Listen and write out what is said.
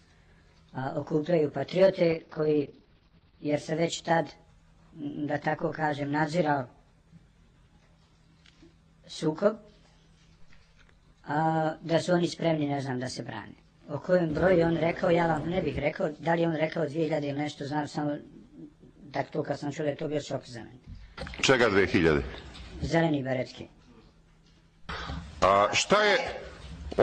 A, okupljaju patriote koji, jer se već tad, da tako kažem, nadzirao sukob, a, da su oni spremni, ne znam, da se brane. O kojem broju on rekao, ja vam ne bih rekao, da li je on rekao 2000 ili nešto, znam samo da to kad sam čuo da je to bio šok za mene. Čega 2000? Zeleni beretski. A šta je